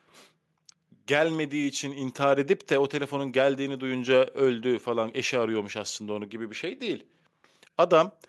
gelmediği için intihar edip de o telefonun geldiğini duyunca öldü falan. Eşi arıyormuş aslında onu gibi bir şey değil. Adam